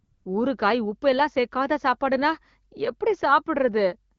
ஊறுகாய், உப்பு எல்லாம் சேர்க்காத சாப்பாடுன்னா, எப்டி சாப்டறது...